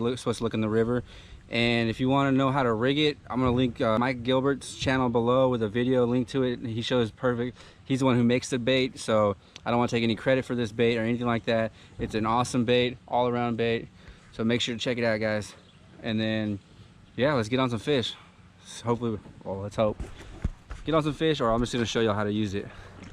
looks supposed to look in the river and if you want to know how to rig it i'm going to link uh, mike gilbert's channel below with a video link to it he shows perfect he's the one who makes the bait so i don't want to take any credit for this bait or anything like that it's an awesome bait all around bait so make sure to check it out guys and then yeah let's get on some fish hopefully well let's hope get on some fish or i'm just going to show y'all how to use it